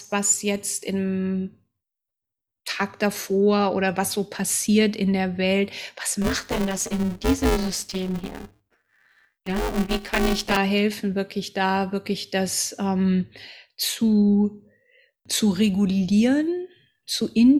was jetzt im Tag davor oder was so passiert in der Welt, was macht denn das in diesem System hier? Ja, und wie kann ich da helfen, wirklich da, wirklich das ähm, zu zu regulieren, zu